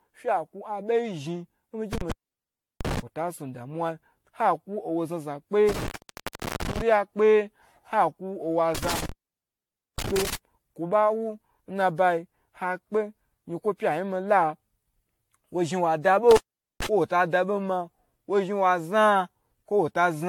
hakuwo kpeye zuriya kpeye kwo ba wu nnabayi yinka o pya yin nmila wozhin wada boh kwo wo ta zhin wa da bon ma wozhin wazhna kwo wota zhna